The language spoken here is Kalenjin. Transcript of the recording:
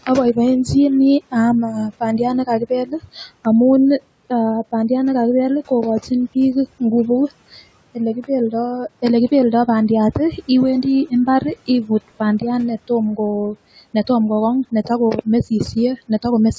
Abaibaenchini bandiat nekakibek amun bandiat nekakibek kokachin bik ngubut olekibeldo bandiat iwendii imbar ibut bandiat netomo ko gong netakomesisiot